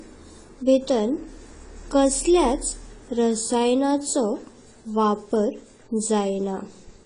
भितां कशल्याच रसायनाचो वापार चाईना